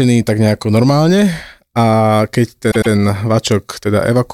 oblečený tak nejako normálne a keď ten vačok teda